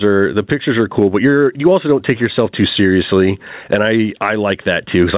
are the pictures are cool, but you're you also don't take yourself too seriously, and I I like that too because